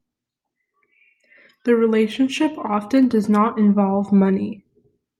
The relationship often does not involve money.